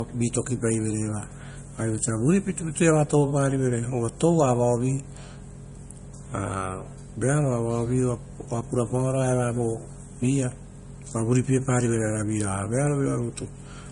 vitokipaivere evaia. Rari vosia vuri pitupitu ia va puraparivere ra toua vuripevao vivaro. Viraga vavuripi parivere, eisi vearovira rutu,